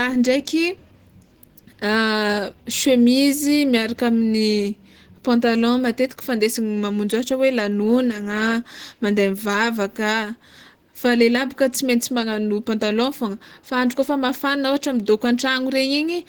ndraiky chemizy miaraka amin'ny pantalon matetiky fandesigny mamonjy ôhatra hoe lagnognana, mande mivavaka fa lelah baka tsy maintsy magnagno pantalon fôgna, fa andro kôfa mafana ôhatra midôko an-tragno regny igny